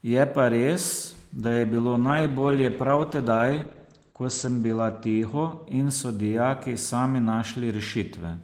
Je pa res, da je bilo najbolje prav tedaj, ko sem bila tiho in so dijaki sami našli rešitve.